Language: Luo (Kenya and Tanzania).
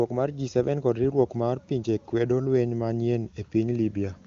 mar G7 kod Riwruok mar Pinje kwedo lweny manyien e piny Libya